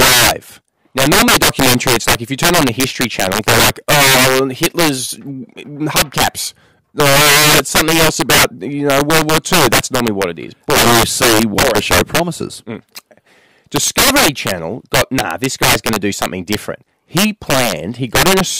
Alive. Now, normally a documentary, it's like if you turn on the History Channel, they're like, oh, Hitler's hubcaps. Oh, it's something else about you know World War II. That's normally what it is. Boring. And you see what Boring. the show promises. Mm. Discovery Channel got nah. This guy's going to do something different. He planned. He got in a